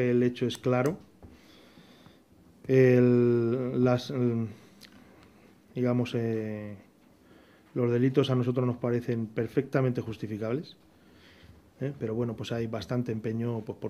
que el hecho es claro. El, las, digamos, eh, los delitos a nosotros nos parecen perfectamente justificables, ¿eh? pero bueno, pues hay bastante empeño pues, porque